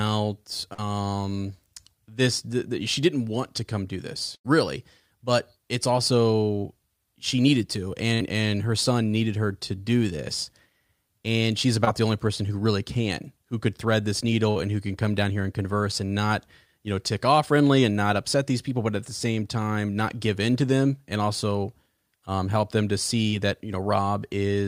about um, this. Th- she didn't want to come do this, really, but it's also she needed to, and and her son needed her to do this and she's about the only person who really can, who could thread this needle and who can come down here and converse and not, you know, tick off Renly and not upset these people, but at the same time not give in to them and also um, help them to see that you know Robb is